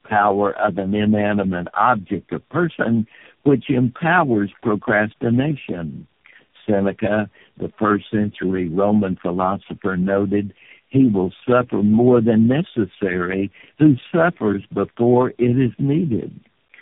power of an inanimate object or person, which empowers procrastination. Seneca, the first century Roman philosopher, noted, He will suffer more than necessary who suffers before it is needed.